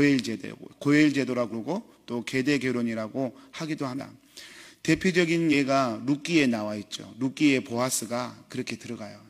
고해 제도고 고해 제도라고 그러고 또 계대 결혼이라고 하기도 합니다. 대표적인 예가 루키에 나와 있죠. 루키의 보아스가 그렇게 들어가요.